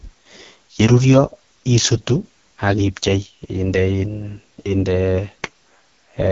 yeruryo isutu akipchei, inde in inde